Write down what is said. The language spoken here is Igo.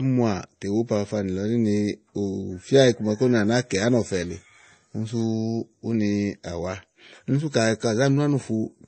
muà tè wòó po afafa nìlɔ ɖí mi ù fía iku màa úni wa nàáa kè ánɔ̀fɛ lèe úni sú úni àwa úni sú kayi kà zánu ánùfu